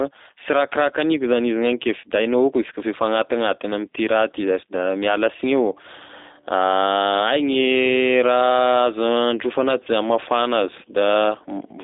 sy raha koa raha kaniko zany izy gnanike fa da haignao avao koa isika f'efa agnatignatigny amty raha ty zash da miala siny avao, aia gne raha azo handrofa anazy hamafa anazy fa de